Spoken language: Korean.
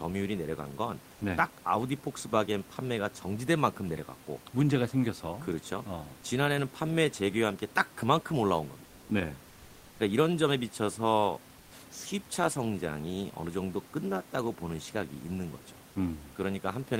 점유율이 내려간 건딱 네. 아우디 폭스바겐 판매가 정지된 만큼 내려갔고 문제가 생겨서 그렇죠. 어. 지난해는 판매 재개와 함께 딱 그만큼 올라온 겁니다. 네. 그러니까 이런 점에 비춰서 수입차 성장이 어느 정도 끝났다고 보는 시각이 있는 거죠. 음. 그러니까